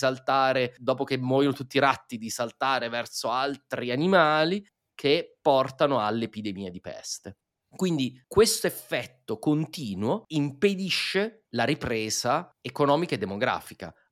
saltare, dopo che muoiono tutti i ratti, di saltare verso altri animali che portano all'epidemia di peste. Quindi questo effetto continuo impedisce la ripresa economica e demografica,